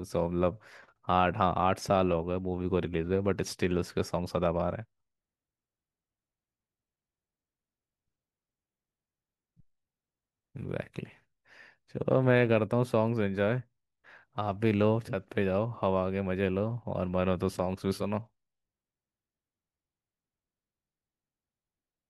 सो मतलब आठ हाँ आठ साल हो गए मूवी को रिलीज हुए बट स्टिल उसके सॉन्ग सदाबहार रहे हैं एग्जैक्टली चलो मैं करता हूँ सॉन्ग्स एंजॉय आप भी लो छत पे जाओ हवा के मजे लो और मनो तो सॉन्ग्स भी सुनो